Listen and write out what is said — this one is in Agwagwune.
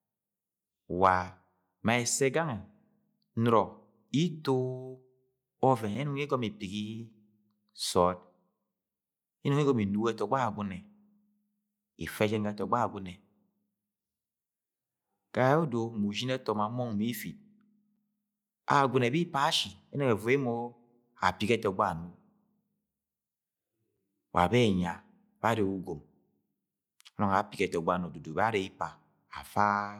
wa ma ẹsẹ gangẹ nọrọ ito ọvẹn yẹ inong igomo ipipi sọọd, ye inọng igọmọ inugo ẹtọgbọ Agwagune, ife jen ga ẹtọgbọ Agwagune, gayẹ odo ushin ẹtọ ma mọng ma ifid Agwagune bẹ ipa ashi ẹnọng ẹvoi emo apigi ẹtogbo ano wa bẹ ẹnya bẹ arre ugom, anong apigi ẹtọgbọ ano dudu bẹ arre ipa afa